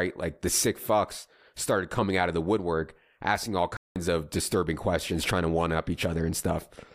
right? Like the sick fucks started coming out of the woodwork, asking all kinds of disturbing questions, trying to one up each other and stuff,